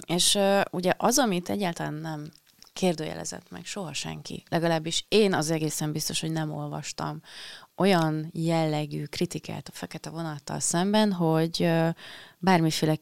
és uh, ugye az, amit egyáltalán nem kérdőjelezett meg soha senki, legalábbis én az egészen biztos, hogy nem olvastam olyan jellegű kritikát a fekete vonattal szemben, hogy uh, bármiféle